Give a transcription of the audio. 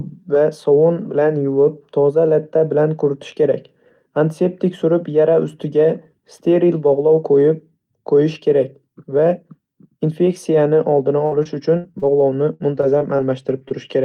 va sovun bilan yuvib, toza latta bilan quritish kerak. Antiseptik surib, yara ustiga steril bog'lov qo'yib qo'yish kerak va infektsiyani oldini olish uchun bog'lovni muntazam almashtirib turish